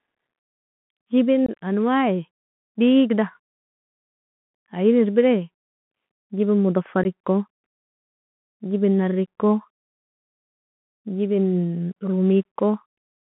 Jebin anwae digda ien irbire Jebin modafariko, Jebin nariko, Jebin romiko,